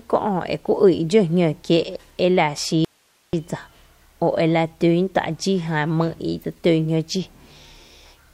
kö’ jö eku íi’ dxǿ jñǿ kiee’ ela xíi dsa o ela tún tá’ dxí jan mý i dse tún jñǿ dxí